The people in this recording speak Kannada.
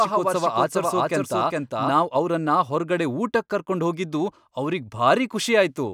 ವಾರ್ಷಿಕೋತ್ಸವ ಆಚರ್ಸೋಕಂತ ನಾವ್ ಅವ್ರನ್ನ ಹೊರ್ಗಡೆ ಊಟಕ್ ಕರ್ಕೊಂಡ್ ಹೋಗಿದ್ದು ಅವ್ರಿಗ್ ಭಾರೀ ಖುಷಿ ಆಯ್ತು.